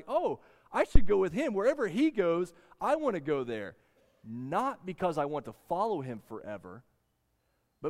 Oh, I should go with him. Wherever he goes, I want to go there. Not because I want to follow him forever, but